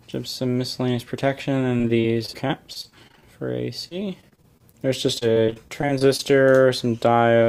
Just some miscellaneous protection and these caps for AC. There's just a transistor, some diodes,